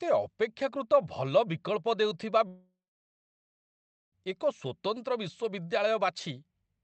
ଅପେକ୍ଷାକୃତ ଭଲ ବିକଳ୍ପ ଦେଉଥିବା ଏକ ସ୍ୱତନ୍ତ୍ର ବିଶ୍ୱବିଦ୍ୟାଳୟ ବାଛି